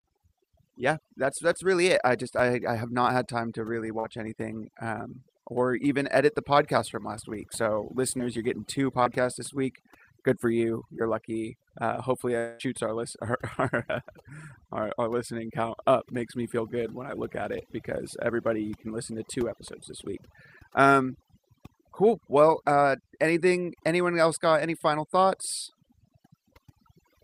yeah, that's that's really it. I just I, I have not had time to really watch anything um, or even edit the podcast from last week. So listeners, you're getting two podcasts this week. Good for you. You're lucky. Uh, hopefully that shoots our list our our, our listening count up. Makes me feel good when I look at it because everybody you can listen to two episodes this week. Um, Cool. Well, uh, anything? Anyone else got any final thoughts?